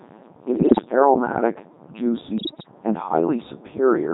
It is aromatic, juicy, and highly superior